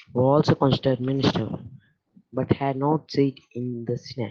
were also considered "ministers" but had no seat in the "Senat".